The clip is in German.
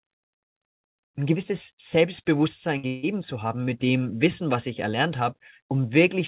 ein gewisses Selbstbewusstsein gegeben zu haben mit dem Wissen, was ich erlernt habe, um wirklich